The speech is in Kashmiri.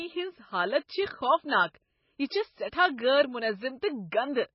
ہنٛز حالت چھےٚ خوفناک، یہ چھےٚ سیٹھاہ غٲر منظم تہٕ گندٕ۔